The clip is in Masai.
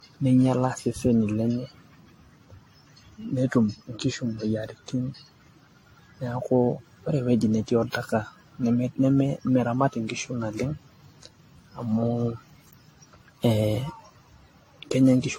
neingiala seseni lenye. netum. nkishu moyiaritin. neeku. ore ewueji netii oltaka nemeramati nkishu naleng. amu ee kenya nkishu